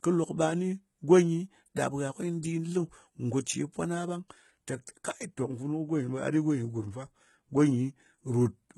Kɨ lok ɓa ni go nyɨ ɗap gha kwi ndi lɨ ngo ce pwana ɓang, te, kayi, tong funu kɨ go nyi, ɓe gah ni go nyi gurm fa. Go nyi